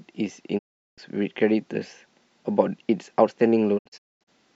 is in with creditors about its outstanding loans